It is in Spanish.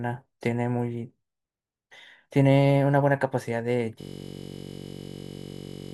buena, tiene muy, tiene una buena capacidad de